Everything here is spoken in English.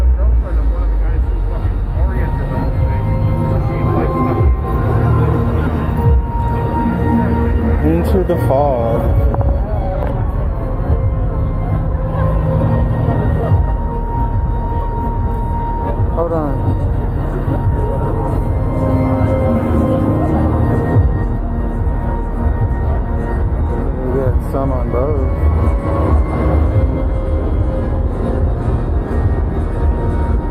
girlfriend of one of the guys who oriented the thing. Into the fog. Hold on. some on both.